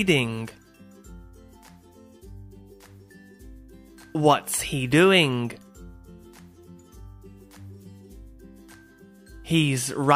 reading. What's he doing? He's